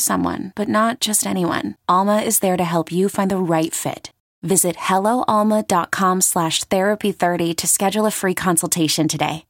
someone, but not just anyone. Alma is there to help you find the right fit. Visit helloalma.com slash therapy30 to schedule a free consultation today.